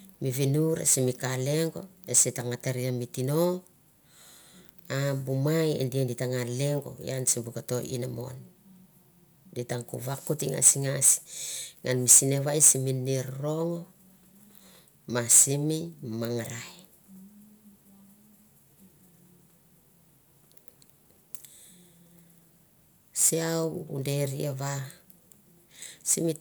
Mi vinura simi ka lengo ese ta nga taria mi tino a bu mai edi di ta nga lengo ian sibu koto inamon di tang ko vakoti ngasi ngasi ngan mi sine vai ni rong ma simi mangana siau u deri va simi